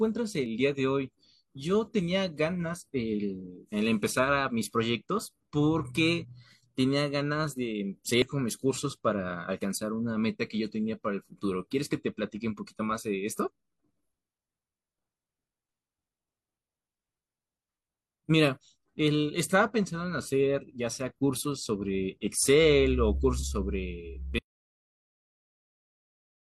encuentras el día de hoy? Yo tenía ganas el, el empezar a mis proyectos porque tenía ganas de seguir con mis cursos para alcanzar una meta que yo tenía para el futuro. ¿Quieres que te platique un poquito más de esto? Mira, el, estaba pensando en hacer ya sea cursos sobre Excel o cursos sobre, me,